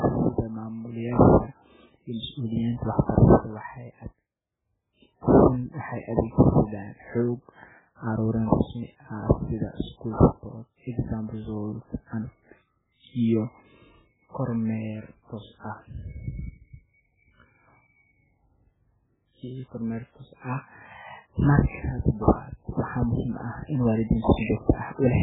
sida maamulayaasha waxay isticmaalaan xog ururin rasmi ah oo ay ku jiraan warbixinnada dugsiga, natiijooyinka imtixaanka, iyo kormeer toos ah si ay ula socdaan tayada waxbarashada. Marka shanaad, waa muhiim in waalidiintu si toos ah ula